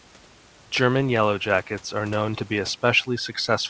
German yellowjackets are known to be especially successful